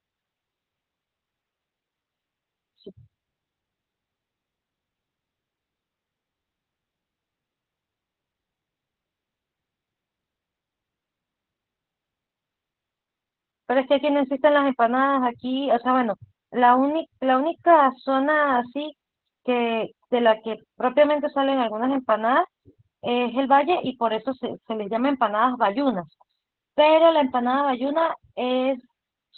sí. Pero es que aquí no existen las empanadas, aquí, o sea, bueno, la única, la única zona así que, de la que propiamente salen algunas empanadas es el valle y por eso se, se les llama empanadas bayunas. Pero la empanada bayuna es,